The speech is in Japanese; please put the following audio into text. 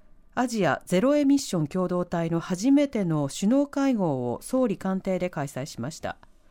アジアゼロエミッション共同体の初めての首脳会合を総理官邸で開催しました。